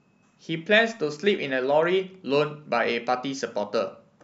he plans to sleep in a lorry loan by a party supporter